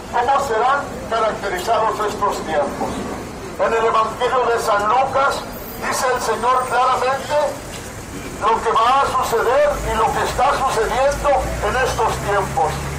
cómo serán caracterizados estos tiempos. En el Evangelio de San Lucas dice el Señor claramente lo que va a suceder y lo que está sucediendo en estos tiempos.